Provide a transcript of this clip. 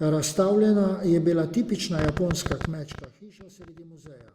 Razstavljena je bila tipična japonska kmečka hiša sredi muzeja.